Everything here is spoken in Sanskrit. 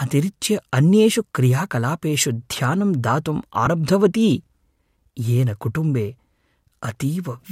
अतिरिच्य अन्येषु क्रियाकलापेषु ध्यानं दातुम् आरब्धवती येन कुटुम्बे अतीव